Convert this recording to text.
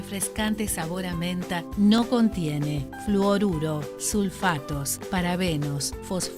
refrescante sabor a menta no contiene fluoruro, sulfatos, parabenos,